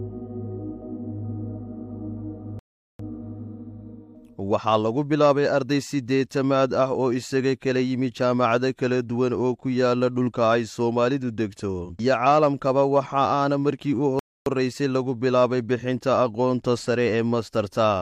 waxaa lagu bilaabay arday siddeetamaad ah oo isaga kala yimi jaamacado kala duwan oo ku yaalla dhulka ay soomaalidu degto iyo caalamkaba waxa aana markii u horraysay lagu bilaabay bixinta aqoonta sare ee mastarta